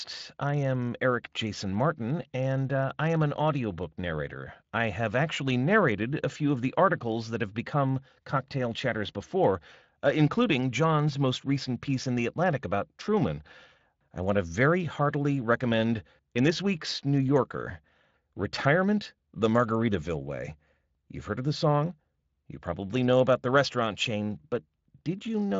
I am Eric Jason Martin, and uh, I am an audiobook narrator. I have actually narrated a few of the articles that have become cocktail chatters before, uh, including John's most recent piece in The Atlantic about Truman. I want to very heartily recommend, in this week's New Yorker, Retirement the Margaritaville Way. You've heard of the song? You probably know about the restaurant chain, but did you know